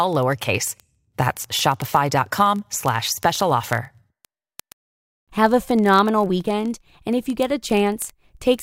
all lowercase. That's shopify.com slash special offer. Have a phenomenal weekend, and if you get a chance, take